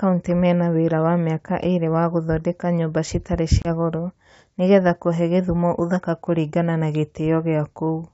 Kaũnti mena wĩra wa mĩaka ĩrĩ wa gũthondeka nyũmba citarĩ cia goro nĩgetha kũhe Gĩthumo ũthaka kũringana na gĩtĩo gĩa kũu.